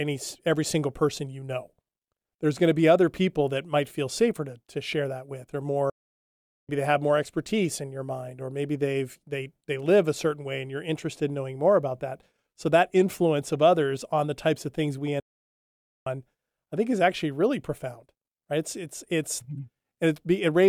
any every single person you know. There's going to be other people that might feel safer to, to share that with, or more. they have more expertise in your mind, or maybe they've they they live a certain way, and you're interested in knowing more about that. So that influence of others on the types of things we end on, I think, is actually really profound. Right? It's it's it's mm-hmm. it, be, it